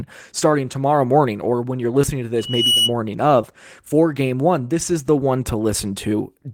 starting tomorrow morning, or when you're listening to this, maybe the morning of, for game one, this is the one to listen to